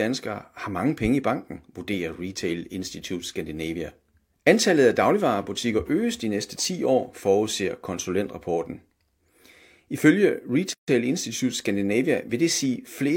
danskere har mange penge i banken, vurderer Retail Institute Scandinavia. Antallet af dagligvarerbutikker øges de næste 10 år, forudser konsulentrapporten. Ifølge Retail Institute Scandinavia vil det sige flere